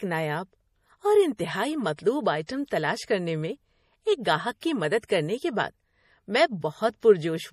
نایاب اور انتہائی مطلوب آئٹم تلاش کرنے میں ایک گاہک کی مدد کرنے کے بعد میں بہت پرجوش